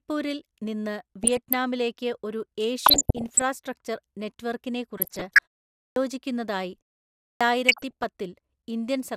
മണിപ്പൂരിൽ നിന്ന് വിയറ്റ്നാമിലേക്ക് ഒരു ഏഷ്യൻ ഇൻഫ്രാസ്ട്രക്ചർ നെറ്റ്‌വർക്കിനെ കുറിച്ച് ആലോചിക്കുന്നതായി രണ്ടായിരത്തിപ്പത്തില്‍ ഇന്ത്യൻ